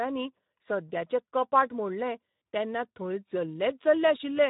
सद्याचे कपाट मोडलें तेन्ना थंय जल्लेच जल्ले आशिल्ले.